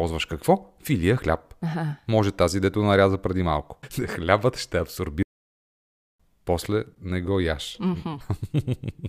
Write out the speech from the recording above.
какво? Филия хляб. Ага. Може тази, дето наряза преди малко. Хлябът ще абсорбира После не го яш. Mm-hmm.